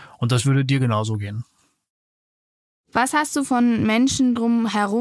Und das würde dir genauso gehen. Was hast du von Menschen drumherum